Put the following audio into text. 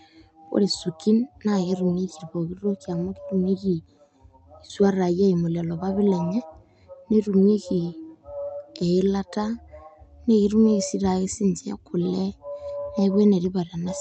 ore sukin naa ketumieki pooki toki amu ketumieki iswatai eimu lelo papit lenye netumieki eilata naa ketumieki sii taake sininche kule neeku enetipata ena